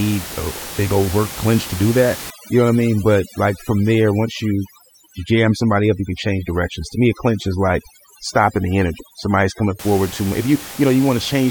need a big overt clinch to do that. You know what I mean? But like from there, once you, jam somebody up, you can change directions. To me, a clinch is like stopping the energy. Somebody's coming forward too much. If you, you know, you want to change